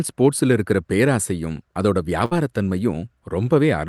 ஸ்போர்ட்ஸ்ல இருக்கற பேராசையும், அதோட வியாபாரத்தன்மையும் ரொம்பவே